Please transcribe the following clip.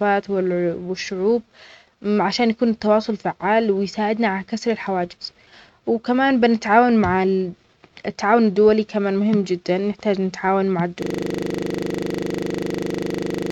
والع-والشعوب عشان يكون التواصل فعال ويساعدنا على كسر الحواجز. وكمان بنتعاون مع ال- التعاون الدولي كمان مهم جداً، نحتاج نتعاون مع الدول